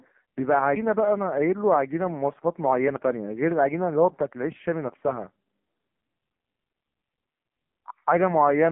بيبقى عجينه بقى انا قايل له عجينه مواصفات معينه تانية غير العجينه اللي هو بتاعت العيش الشامي نفسها حاجه معينه